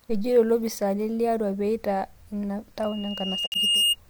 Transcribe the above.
Ejeito lopisaani le Arua pee eitaai ina taaon enkanasa kitok